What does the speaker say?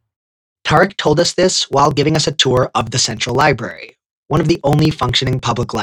Tareq told us this while giving us a tour of the Central Library, one of the only functioning public